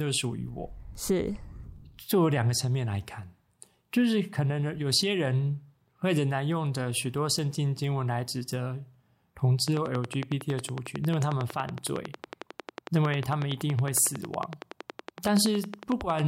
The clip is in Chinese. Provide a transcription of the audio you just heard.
都是属于我。是，从两个层面来看，就是可能有些人会仍然用着许多圣经经文来指责同志或 LGBT 的族群，认为他们犯罪，认为他们一定会死亡。但是，不管